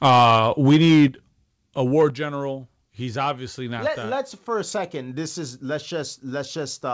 Uh, we need a war general. He's obviously not. Let, that. Let's for a second. This is let's just let's just